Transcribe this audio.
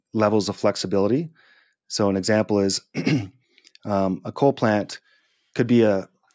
levels of flexibility. So an example is um, a coal plant could be a